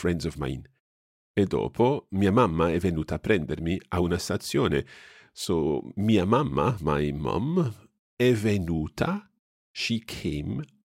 friends of mine. E dopo mia mamma è venuta a prendermi a una stazione. So mia mamma, my mom, è venuta, she came